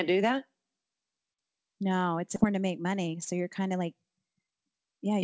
do that? No, it's platform to make money. So you're kind of like Yeah,